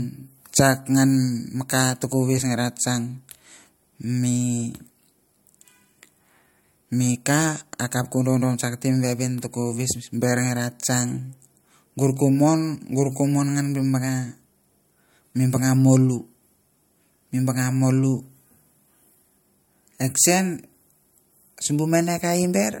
tsak ngan mi ka toko ves nge ra tsang. Mi mi ka akap ko vododon tskte me vevin toko ves ves ber nge ra tsang gor ko mon, gor ko mon ngan mi banga mi banga molu, mi banga molu, e kesen simbu mene ka i ber